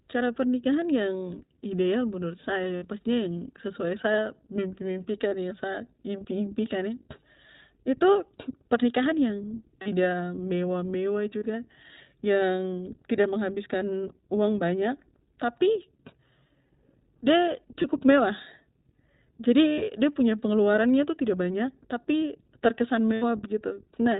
cara penikahan yang ideal menurut saya pastinya yang sesuai yang sa impi impikan yang sa impi impikan itu pernikahn yang tidak mewah mewah juga yang tidak menghabiskan uang banyak tapi de cukup mewah jadi de punya pengeluaran itu tidak banyak tapi terkesan mewah begitu nah